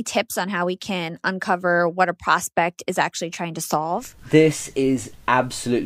tips on how we can uncover what a prospect is actually trying to solve? This is absolutely